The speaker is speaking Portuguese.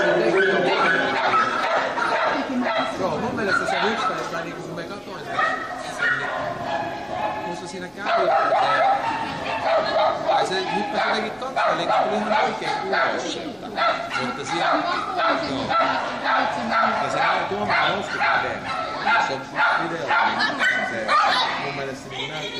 siinäkin aloittelee. Ja se hyppäsi jotenkin kappaleeksi, tuli ihan oikein kuulosilta. Mutta siellä, joo. Mutta se näytti omaa nostukäteen. Se on